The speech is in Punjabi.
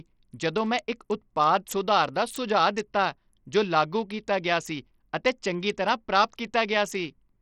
ਜਦੋਂ ਮੈਂ ਇੱਕ ਉਤਪਾਦ ਸੁਧਾਰ ਦਾ ਸੁਝਾਅ ਦਿੱਤਾ ਜੋ ਲਾਗੂ ਕੀਤਾ ਗਿਆ ਸੀ ਅਤੇ ਚੰਗੀ ਤਰ੍ਹਾਂ ਪ੍ਰਾਪਤ ਕੀਤਾ ਗਿਆ ਸੀ।